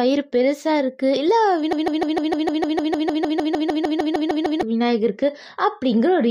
வயிறு பெருசாக இருக்குது இல்லை இருக்குது விநாயகருக்கு அப்படிங்கிற ஒரு